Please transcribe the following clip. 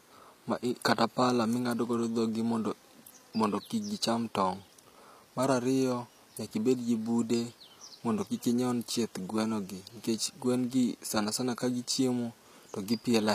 kata pala ming'ado go dhog gi mondo kik gicham tong'. Marariyo, nyakibed gi bude mondo kik inyon chieth gweno gi. Nikech gwen gi, sana sana ka gichiemo, to gipielo